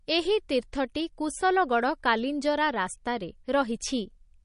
ଏହି ତୀର୍ଥଟି କୁଶଲଗଡ଼଼ କାଲିଞ୍ଜରା ରାସ୍ତାରେ ରହିଛି ।